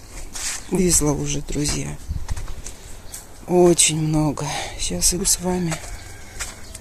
вывезла уже, друзья. Очень много. Сейчас иду с вами,